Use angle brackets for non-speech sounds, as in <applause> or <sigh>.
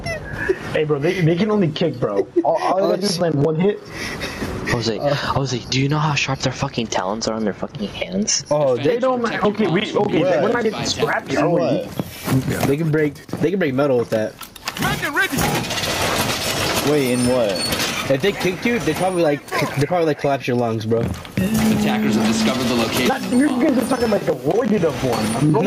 <laughs> hey, bro, they, they can only kick, bro. All, I oh, gotta do land one hit. Jose, uh, Jose, do you know how sharp their fucking talons are on their fucking hands? Oh, they don't. Okay, we okay. What, am I getting scrapped? Or they can break. They can break metal with that. Wait, in what? If they kick you, they probably like they probably like collapse your lungs, bro. Attackers have discovered the location. Not, you guys are talking about the warrior of one. No,